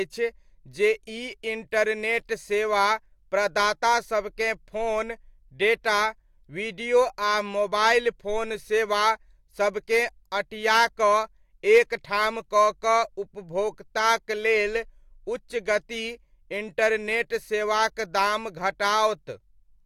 अछि जे ई इण्टरनेट सेवा प्रदाता सबकेँ फोन, डेटा, वीडियो आ मोबाइल फोन सेवा सबकेँ अँटियाकऽ एक ठाम कऽ कऽ उपभोक्ताक लेल उच्च गति इण्टरनेट सेवाक दाम घटाओत।